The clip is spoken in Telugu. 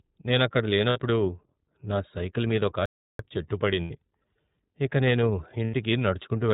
నేను అక్కడ లేనప్పుడు నా సైకిల్ మీదొక చెట్టు పడింది, ఇక నేను ఇంటికి నడుచుకుంటూ